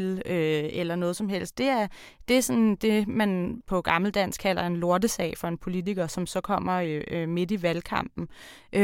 øh, eller noget som helst. Det er, det er sådan det, man på gammeldansk kalder en lortesag for en politiker, som så kommer øh, øh midt i valgkampen.